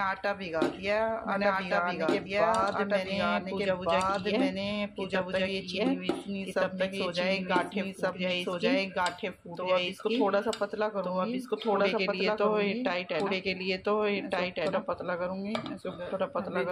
मैंने आटा भिगा दिया आटा भिगाने के बाद मैंने पूजा वूजा की है कि तब तक ये चीनी वीनी सब मिक्स हो जाए गाठे फूट जाए इसकी तो अब इसको थोड़ा सा पतला करूँगी पूड़े के लिए तो ये टाइट है ना ऐसे थोड़ा पतला